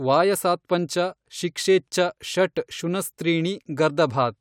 ವಾಯಸಾತ್ಪಂಚ ಶಿಕ್ಷೇಚ್ಚ ಷಟ್ ಶುನಸ್ತ್ರೀಣಿ ಗರ್ದಭಾತ್।